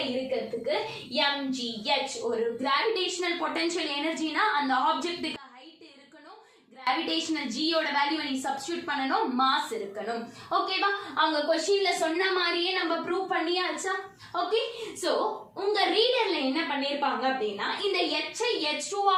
இருக்கிறதுக்கு எம்ஜிஹெச் ஒரு gravitational potential எனர்ஜினா அந்த ஆப்ஜெக்ட்டுக்கு ஹைட் இருக்கணும் கிராவிடேஷனல் ஜியோட வேல்யூ நீ சப்ஸ்டியூட் பண்ணணும் மாஸ் இருக்கணும் ஓகேவா அவங்க கொஸ்டின்ல சொன்ன மாதிரியே நம்ம ப்ரூவ் பண்ணியாச்சா ஓகே ஸோ உங்க ரீடர்ல என்ன பண்ணிருப்பாங்க அப்படின்னா இந்த எச்சை எச் டூவா